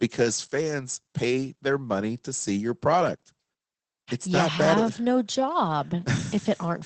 because fans pay their money to see your product. It's you not bad. You have no job if it aren't